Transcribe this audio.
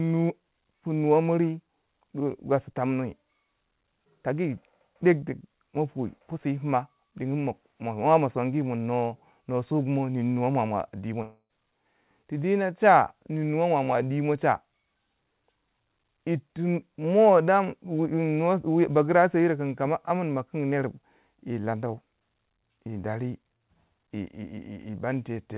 dinmunu pu nuwa miri nye gwausi tamini ta gi dek dek ma puwi pusu yi pima diying mo ma mo songi kun nuwa su gu mo yi nuni nuwa maumau di moi, ti dina cha nuwa maumau dima cha yirti mo dan wu nyin nwo bagira sayiro kun kama amun mo kino neru yi lanau yi dari yi yi yi bantiye